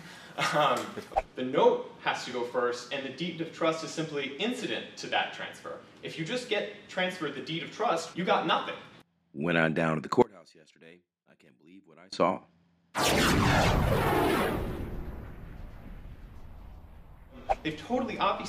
um, the note has to go first, and the deed of trust is simply incident to that transfer. If you just get transferred the deed of trust, you got nothing. When I down to the courthouse yesterday, I can't believe what I saw. they've totally